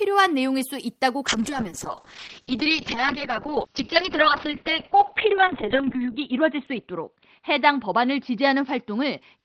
필요한 내용일 수 있다고 강조하면서 이들이 대학에 가고 직장에 들어갔을 때 꼭 필요한 재정 교육이 이루어질 수 있도록 해당 법안을 지지하는 활동을